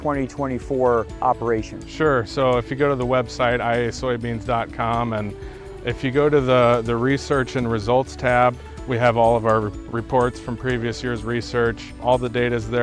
2024 operation? Sure, so if you go to the website, iasoybeans.com, and if you go to the, the research and results tab, we have all of our reports from previous year's research. All the data is there.